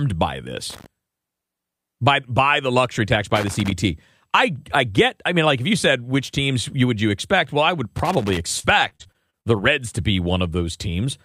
by this, by, by the luxury tax, by the CBT. I, I get, I mean, like if you said which teams you would you expect, well, I would probably expect the Reds to be one of those teams.